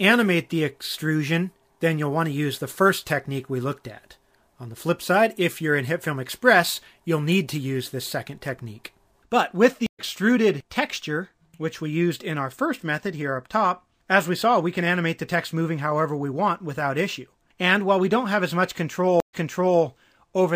animate the extrusion, then you'll want to use the first technique we looked at. On the flip side, if you're in HitFilm Express, you'll need to use this second technique. But with the extruded texture, which we used in our first method here up top, as we saw, we can animate the text moving however we want without issue. And while we don't have as much control over